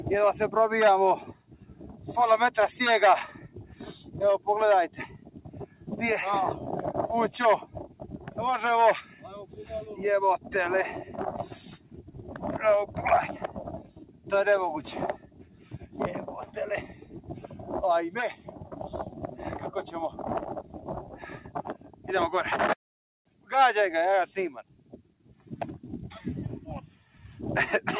Jedva se probijamo. Pola metra snijega. Evo, pogledajte. gdje je pućo? Možemo. jevo tele. Evo, pogledajte. To je nemoguće. Jevo tele. Ajme. Kako ćemo? Idemo gore. Gađaj ga, ja ga snimam.